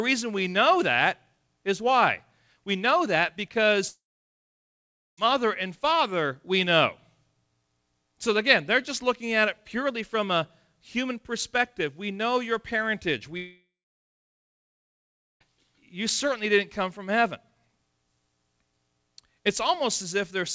reason we know that is why? We know that because mother and father we know. So again, they're just looking at it purely from a human perspective. We know your parentage, we you certainly didn't come from heaven. It's almost as if they're